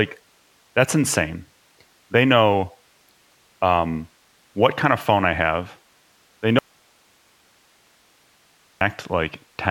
like that's insane they know um what kind of phone i have they know connect like 10